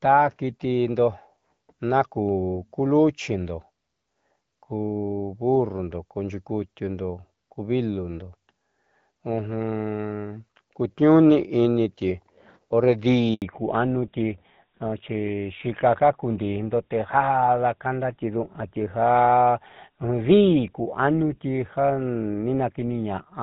ta kitindo naku ku lichindo ku burrundo ku nyikutiundo ku vilundo kuutniuui'initi horre dii ku anuti xi xikaka kundiindo te ja dakandaati du'uati ja dii ku anuti ja ninaki'niña'ati